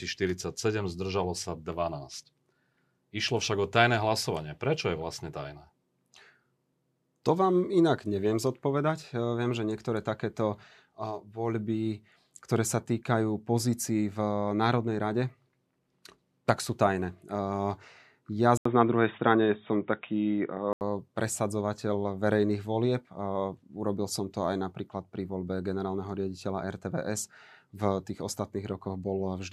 47, zdržalo sa 12. Išlo však o tajné hlasovanie. Prečo je vlastne tajné? To vám inak neviem zodpovedať. E, viem, že niektoré takéto e, voľby, ktoré sa týkajú pozícií v Národnej rade, tak sú tajné. Uh, ja zase na druhej strane som taký uh, presadzovateľ verejných volieb. Eh, urobil som to aj napríklad pri voľbe generálneho riaditeľa RTVS. V tých ostatných rokoch bol vždy